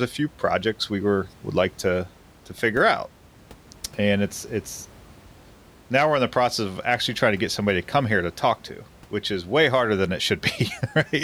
a few projects we were would like to to figure out, and it's it's now we're in the process of actually trying to get somebody to come here to talk to, which is way harder than it should be, right? right.